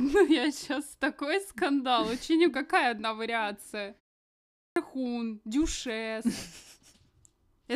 Ну, я сейчас такой скандал учиню. Какая одна вариация? Тархун, Дюшес.